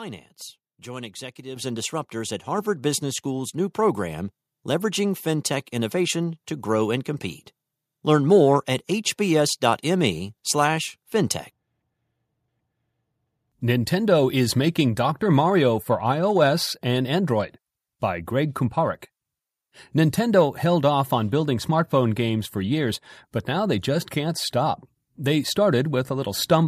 finance. Join executives and disruptors at Harvard Business School's new program, Leveraging FinTech Innovation to Grow and Compete. Learn more at hbs.me slash fintech. Nintendo is making Dr. Mario for iOS and Android by Greg Kumparak. Nintendo held off on building smartphone games for years, but now they just can't stop. They started with a little stumble